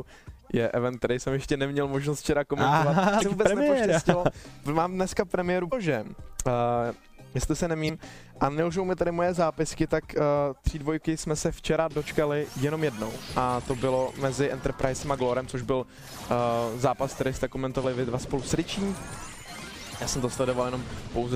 je event, který jsem ještě neměl možnost včera komentovat. se vůbec premiéra. nepoštěstilo. Mám dneska premiéru, protože, uh, jestli se nemýlím, a nelžou mi tady moje zápisky, tak uh, tří dvojky jsme se včera dočkali jenom jednou. A to bylo mezi enterprise a Glorem, což byl uh, zápas, který jste komentovali vy dva spolu s Richím. Já jsem to sledoval jenom pouze